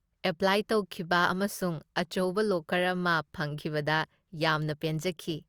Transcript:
Apply ꯇꯧꯈꯤꯕ ꯑꯃꯁꯨꯡ ꯑꯆꯧꯕ ꯂꯣꯀꯔ ꯑꯃ ꯐꯪꯈꯤꯕꯗ ꯌꯥꯝꯅ ꯄꯦꯟꯖꯈꯤ ꯫